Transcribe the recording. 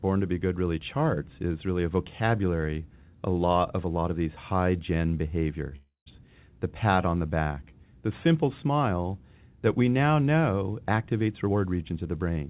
Born to Be Good really charts is really a vocabulary a lot of a lot of these high jen behaviors. The pat on the back, the simple smile that we now know activates reward regions of the brain,